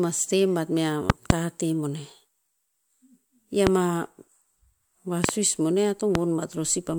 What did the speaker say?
mas te bat mea tate boneh. I ama, vasuis boneh ea to gon bat ror si